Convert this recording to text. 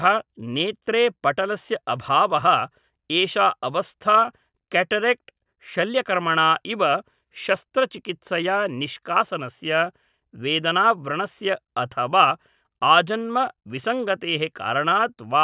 नेत्रे पटलस्य अभावः एषा अवस्था केटरेक्ट् शल्यकर्मणा इव शस्त्रचिकित्सया निष्कासनस्य वेदनाव्रणस्य अथवा आजन्मविसङ्गतेः कारणात् वा